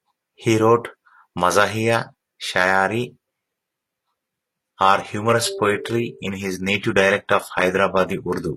He wrote "mazahiya shayari" or humorous poetry in his native dialect of Hyderabadi Urdu.